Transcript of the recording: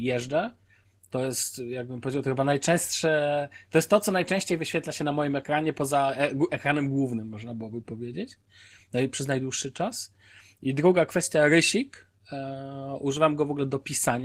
jeżdżę, to jest, jakbym powiedział, to chyba najczęstsze, to jest to, co najczęściej wyświetla się na moim ekranie, poza e, ekranem głównym, można byłoby powiedzieć, przez najdłuższy czas. I druga kwestia, rysik. E, używam go w ogóle do pisania,